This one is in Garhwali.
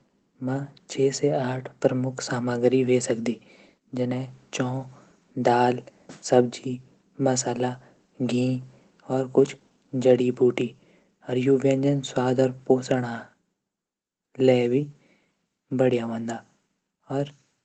छः से आठ प्रमुख सामग्री ह्वे सकदी। जनई चौल दाल सब्जी मसला घी। कुछ जडी बुटी। और यू व्यजन ।स्वाद और पोषण ल्या भी बडिया हूंदा।